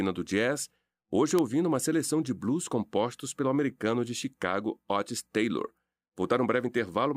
do Jazz, hoje ouvindo uma seleção de blues compostos pelo americano de Chicago, Otis Taylor. Vou dar um breve intervalo,